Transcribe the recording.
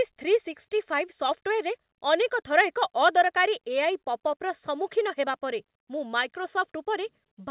three sixty five ସଫ୍ଟୱେର୍‌ରେ ଅନେକ ଥର ଏକ ଅଦରକାରୀ ଏଆଇ ପପ୍ଅପ୍‌ର ସମ୍ମୁଖୀନ ହେବା ପରେ ମୁଁ ମାଇକ୍ରୋସଫ୍ଟ୍ ଉପରେ